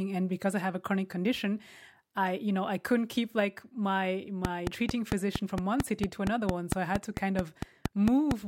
And because I have a chronic condition, I, you know, I couldn't keep like my, my treating physician from one city to another one. So I had to kind of move